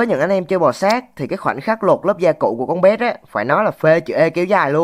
những anh em chơi bò sát thì cái khoảnh khắc lột lớp da cũ của con bé á, phải nói là phê chữ E kéo dài luôn.